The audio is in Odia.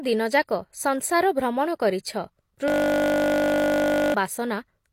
ଦିନଯାକ ସଂସାର ଭ୍ରମଣ କରିଛ, ବାସନା,